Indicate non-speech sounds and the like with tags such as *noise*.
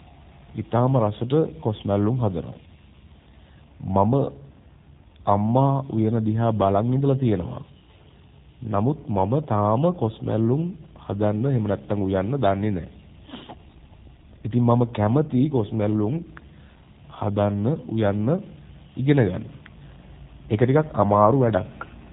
*hesitation* ඉතාම රසට කොස් මැල්ලුම් හදනවා. මම *hesitation* අම්මා උයන දිහා බලන් ඉඳලා තියෙනවා. නමුත් මම තාම කොස් මැල්ලුම් හදන්න එහෙම නැත්නම් උයන්න දන්නෙ නෑ *hesitation* ඉතිං මම කැමති කොස් මැල්ලුම් *hesitation* හදන්න උයන්න ඉගෙන ගන්න. ඒක ටිකක් අමාරු වැඩක්.